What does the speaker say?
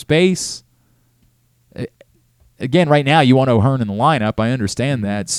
base. Again, right now you want O'Hearn in the lineup. I understand that.